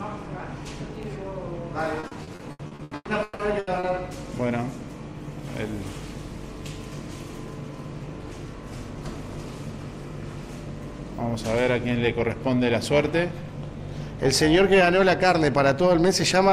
Es la primera vez Bueno, el. Vamos a ver a quién le corresponde la suerte. El señor que ganó la carne para todo el mes se llama